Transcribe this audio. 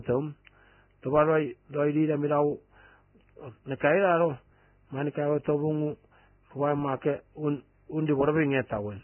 teuteum lopa leader meragu noke airaro ako paigomma un developing etagui,